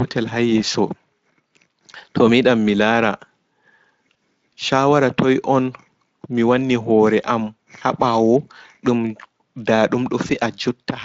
gotel ha yeeso to mi yiɗan milara shawara toi on miwanni hoore am ha ɓaawo ɗum daaɗum ɗo fe'a jotta